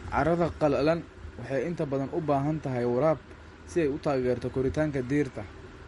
Carrada qallalan waxay inta badan u baahan tahay waraab si ay u taageerto koritaanka dhirta.